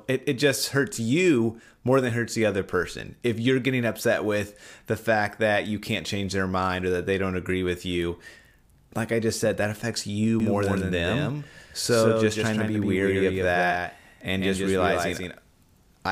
it, it just hurts you more than hurts the other person. If you're getting upset with the fact that you can't change their mind or that they don't agree with you, like I just said, that affects you more than them. So just trying to be weary of that and just realizing I